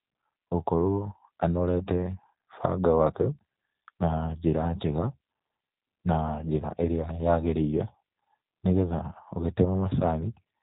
gũkorwo anorete banga wake na njĩra njega, na njĩra ĩrĩa yagĩrĩire, nĩgetha ũgĩtema macani,